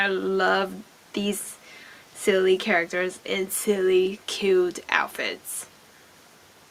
love these silly characters in silly, cute outfits.